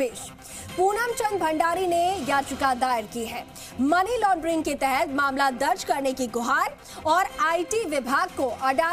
पेश पूनम चंद भंडारी ने याचिका दायर की है मनी लॉन्ड्रिंग के तहत मामला दर्ज करने की गुहार और आई विभाग को अडानी